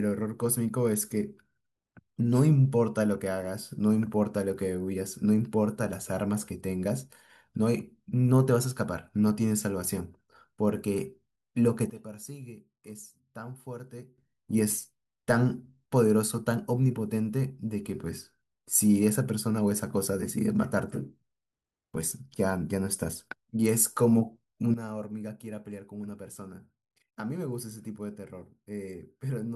horror cósmico es que no importa lo que hagas, no importa lo que huyas, no importa las armas que tengas, no hay- no te vas a escapar, no tienes salvación, porque lo que te persigue es tan fuerte y es tan poderoso, tan omnipotente, de que pues si esa persona o esa cosa decide matarte, pues ya, ya no estás. Y es como una hormiga quiera pelear con una persona. A mí me gusta ese tipo de terror, eh, pero no